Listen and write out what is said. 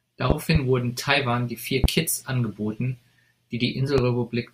Daraufhin wurden Taiwan die vier "Kidds" angeboten, die die Inselrepublik